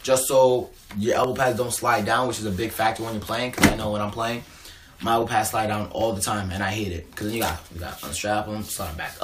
just so your elbow pads don't slide down, which is a big factor when you're playing. Cause I know when I'm playing, my elbow pads slide down all the time, and I hate it. Cause you got you got unstrap them, slide them back